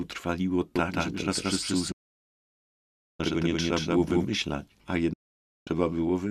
utrwaliło tak, że teraz wszyscy uznają, tego nie trzeba było wymyślać, a jednak trzeba było